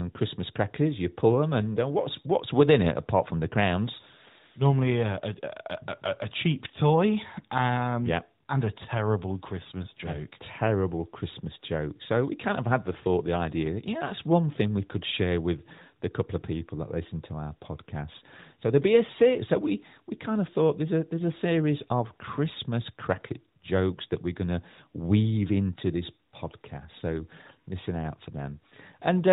on Christmas crackers, you pull them, and uh, what's what's within it apart from the crowns? Normally, a, a, a, a cheap toy. Um, yeah. And a terrible Christmas joke. A terrible Christmas joke. So we kind of had the thought, the idea that, yeah, that's one thing we could share with the couple of people that listen to our podcast. So there'd be a series. So we, we kind of thought there's a, there's a series of Christmas crack jokes that we're going to weave into this podcast. So listen out for them. And